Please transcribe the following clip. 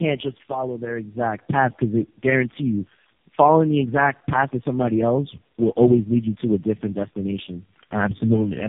can't just follow their exact path because it guarantee you following the exact path of somebody else will always lead you to a different destination. Absolutely. And